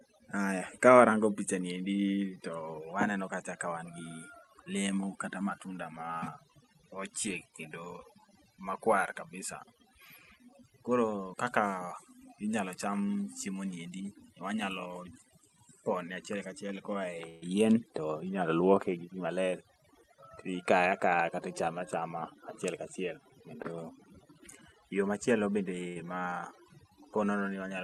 Aya kawarango pichaniendi, to waneno kacha ka wangi lemo kata matunda ma ochiek kendo makuar kabisa. Koro kaka inyalo cham chiemo niendi, wanyalo pone achiel kachiel koaye yien, to inyalo luoke gi pii maler, tikae akaya kata ichame achama achiel kachiel. Kendo yo machielo bende ma po nono ni wanyalo